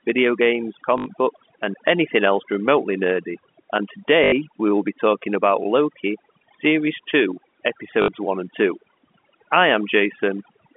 video games, comic books, and anything else remotely nerdy. And today we will be talking about Loki, Series 2, Episodes 1 and 2. I am Jason,